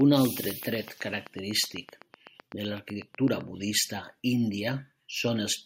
Un altre tret característic de l'arquitectura budista índia són els